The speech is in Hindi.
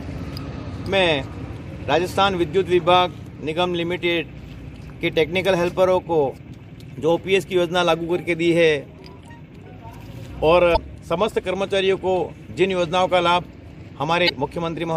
में राजस्थान विद्युत विभाग निगम लिमिटेड कि टेक्निकल हेल्परों को जो ओ की योजना लागू करके दी है और समस्त कर्मचारियों को जिन योजनाओं का लाभ हमारे मुख्यमंत्री